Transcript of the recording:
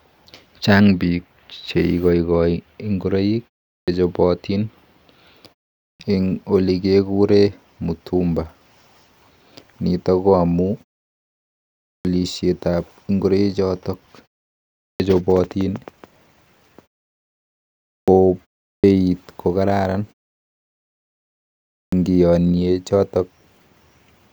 Chaang piik cheigaigaii ngoroiik chechopatin chotok kekuree mitimbaeek amun peiit nwaa ko kararan